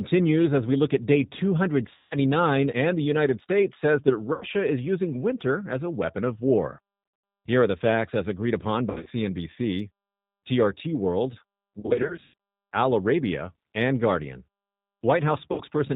continues as we look at day 279, and the United States says that Russia is using winter as a weapon of war. Here are the facts as agreed upon by CNBC, TRT World, Reuters, Al Arabia, and Guardian. White House spokesperson